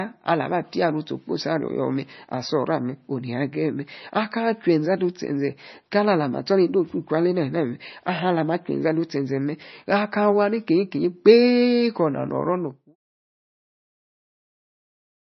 alaba tia amitsi axior me. Asi oro ame onu neyi agayeme arcatchenze ado itsi enze, kala alami atsor incidotchuri uchu ale na ina me, ala mi achu enze dutsi ezeme, aka'wi akingi kingi kppi a nom. lalu na novo ame' Kor oro ame komu fsari okposilrior